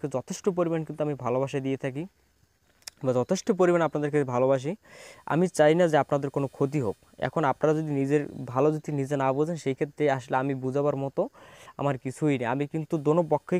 যথেষ্ট পরিমাণ কিন্তু আমি ভালোবাসা দিয়ে থাকি বা যথেষ্ট পরিমাণে আপনাদেরকে ভালোবাসি আমি চাই না যে আপনাদের কোনো ক্ষতি হোক এখন আপনারা যদি নিজের ভালো যদি নিজে না বোঝেন সেই ক্ষেত্রে আসলে আমি বোঝাবার মতো আমার কিছুই নেই আমি কিন্তু দোনো পক্ষকেই